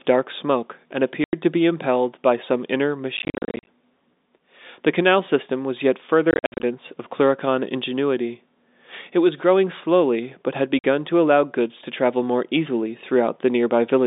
dark smoke and appeared to be impelled by some inner machinery. The canal system was yet further evidence of Cluricon ingenuity. It was growing slowly, but had begun to allow goods to travel more easily throughout the nearby